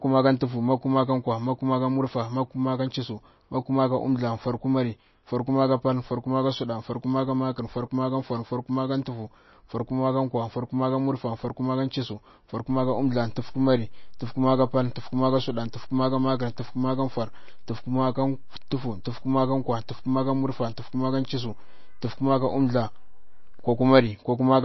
kumari ka tuhfu, mak kumari ka nkwa, mak kumari ka mmurfa, mak kumari ka chiissuuw, mak kumari ka umthdla, foar kummari, foar kummari ka pal, foar kummari ka suɗu, foar kummari ka makr, foar kummari ka foar, foar kummari ka tuhfu, foar kummari ka nkwa, foar kummari ka mmurfah, foar kummari ka chissuuw, foar kummari ka umthdla, tuhf kummari, tuhfu kummari ka pal, tuhfu kummari ka suɗu, tuhfu kummari ka makr, tuhfu kummari ka nkwa, tuhfu kummari ka chiissuuw, tuhfu kummari ka umthdla; nkwa kummari, nkwa kummari